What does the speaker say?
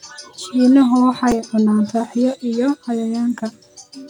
Shiinuhu waxay cunaan rahyo iyo cayayanka